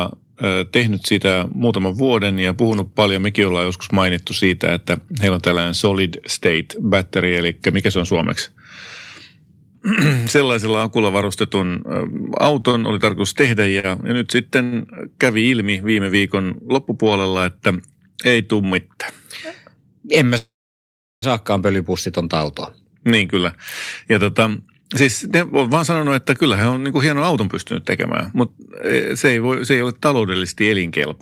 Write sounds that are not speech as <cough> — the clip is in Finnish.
tehnyt sitä muutaman vuoden ja puhunut paljon. Mekin ollaan joskus mainittu siitä, että heillä on tällainen solid state battery, eli mikä se on suomeksi? <clears throat> Sellaisella akulla varustetun auton oli tarkoitus tehdä ja, ja nyt sitten kävi ilmi viime viikon loppupuolella, että ei tummitta. Emme saakaan pölypussit on autoa. Niin kyllä. Ja tota, Siis ne on vaan sanonut, että kyllä, he on niin kuin hienon auton pystynyt tekemään, mutta e, se ei, voi, se ei ole taloudellisesti elinkelpoinen.